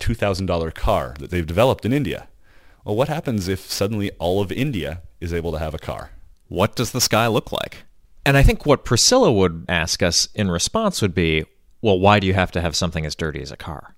$2,000 car that they've developed in India. Well, what happens if suddenly all of India is able to have a car? What does the sky look like? And I think what Priscilla would ask us in response would be well, why do you have to have something as dirty as a car?